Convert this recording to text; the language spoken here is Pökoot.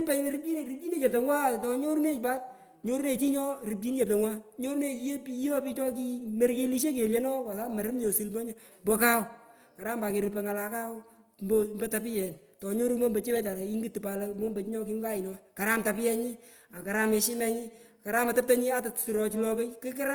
rupchinenyi cheptongwa tonyureni pat nyorunenyi chi nyorupchini cheptongwa nyorunyi yiyo pich yiyo pich chokimorkelisho kelion wolae marumnye osul pony po kaw karam pat kerupoi ngala kaw ompo ompo tapuyen tonyorunyi mombochi wechara ingutu pat lo mompochi nyu kingunkoyu korom tarugeni akam eshimenyi karam otoptanyi oto surochu lokoy kukaramach